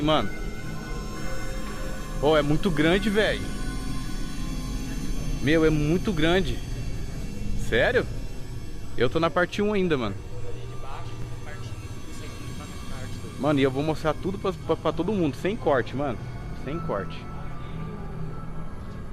mano? Oh, é muito grande, velho. Meu, é muito grande. Sério? Eu tô na parte 1 ainda, mano. Mano, e eu vou mostrar tudo pra, pra, pra todo mundo, sem corte, mano. Sem corte.